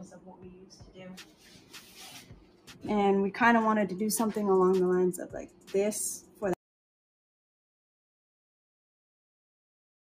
of what we used to do and we kind of wanted to do something along the lines of like this for